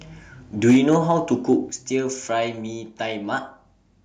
Do YOU know How to Cook Stir Fry Mee Tai Mak